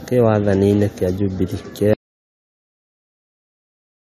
kĩ wathanĩ- nĩ kĩa Jubilee kĩrendekĩthĩa